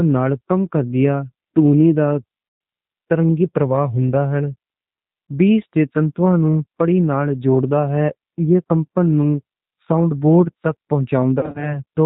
نال کم دی ہوئی دھُنی طاقت دا پروہا ہوندا ہن۔ بریج دے تنتریاں نوں باڈی نال جوڑیا ہوندا ہے۔ ایہ کمپن نوں ساؤنڈ بورڈ تے پاند پراپر ہوندا ہن۔ تاں